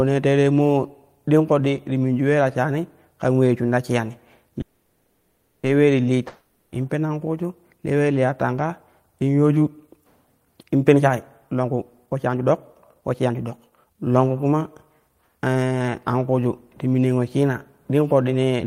teerai moo ding ƙoɗɗi ti minju ulee ta shani ƙan ulee shini ta sheyani te ulee ti li in pen ankuuju te ulee liya tanka in yoju in pen shati longku po shenju ɗok po sheyanju dok longku kuma anƙuuju ti minin ule shima ding koɗɗinee